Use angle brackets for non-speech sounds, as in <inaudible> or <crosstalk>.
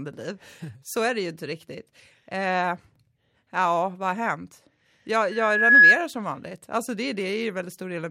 liv. <laughs> Så är det ju inte riktigt. Eh, ja, vad har hänt? Jag, jag renoverar som vanligt. Alltså, det, det är ju en väldigt stor del av